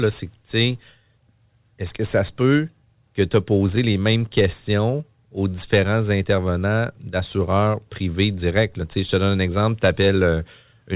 C'est que, est-ce que ça se peut que tu as posé les mêmes questions aux différents intervenants d'assureurs privés directs? Je te donne un exemple. Tu appelles. Euh,